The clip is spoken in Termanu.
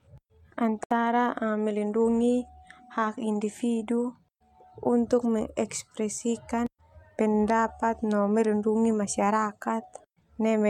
antara melindungi hak individu, untuk mengekspresikan pendapat no melindungi masyarakat neme